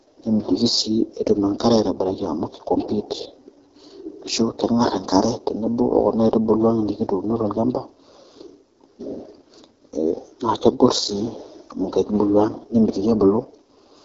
nemitiki si etum enkare aitobiraki amu kei compete keng'ar enkare o naitubulu aang' nikituuno te lchamba naa kepor sii nkaitubulu aang' nemitiki ebulu